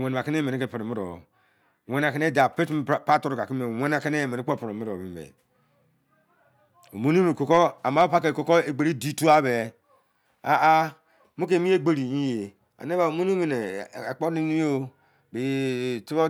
weni aki imini ki pri ngi do. Weni aki ni i dau pri timi braa toru. Weni aski i mini kpo pringi do bei. Mi be. Omoni mini koko, ama paki koko egberii di taa be. Aha! Mu ke emi egberi. Ania ba wo wini mini. Be tubou